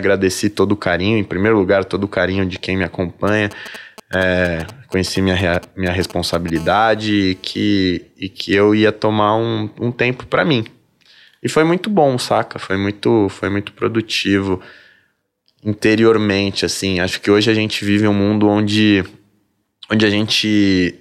agradeci todo o carinho, em primeiro lugar, todo o carinho de quem me acompanha. É, conheci minha, minha responsabilidade e que, e que eu ia tomar um, um tempo para mim. E foi muito bom, saca? Foi muito, foi muito produtivo interiormente, assim. Acho que hoje a gente vive um mundo onde, onde a gente